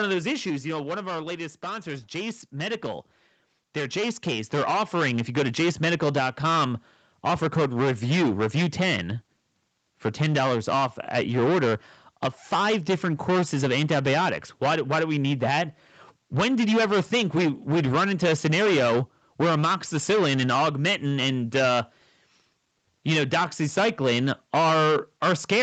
of those issues, you know, one of our latest sponsors, Jase Medical, their Jase case, they're offering, if you go to jasemedical.com, offer code REVIEW, REVIEW10, for $10 off at your order of five different courses of antibiotics. Why, why do we need that? when did you ever think we we'd run into a scenario where amoxicillin and augmentin and uh, you know doxycycline are are scarce